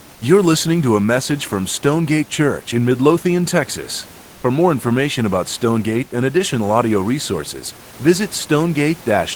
You're listening to a message from Stonegate Church in Midlothian, Texas. For more information about Stonegate and additional audio resources, visit stonegate